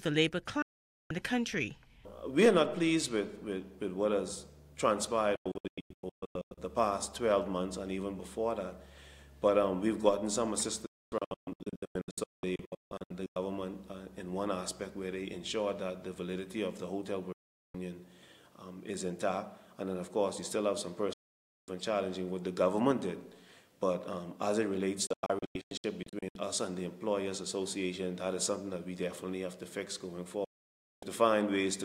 the labor climate the country. We are not pleased with, with, with what has transpired over the over the, the past 12 months and even before that. But um, we've gotten some assistance from the, the, Minister of Labor and the government uh, in one aspect where they ensured that the validity of the Hotel Workers Union um, is intact. And then, of course, you still have some persons even challenging what the government did. But um, as it relates to our relationship between us and the Employers Association, that is something that we definitely have to fix going forward. to find ways to